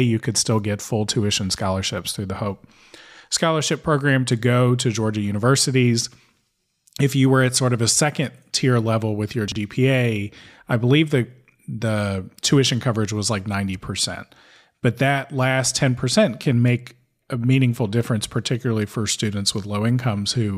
you could still get full tuition scholarships through the Hope Scholarship Program to go to Georgia universities if you were at sort of a second tier level with your GPA, I believe the the tuition coverage was like 90%. But that last 10% can make a meaningful difference, particularly for students with low incomes who,